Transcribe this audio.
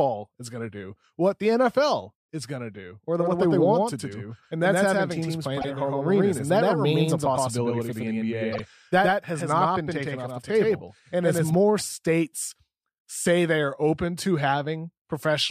is going to do, what the NFL is going to do, or the, what they want to do. And that's having teams play in their home arenas. And that remains a possibility for the NBA. That has not been taken off the table. And as more states say they are open to having professional